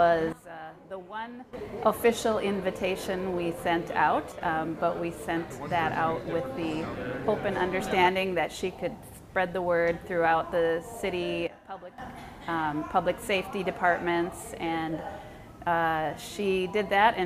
was uh, the one official invitation we sent out, um, but we sent that out with the hope and understanding that she could spread the word throughout the city public um, public safety departments and she did that, and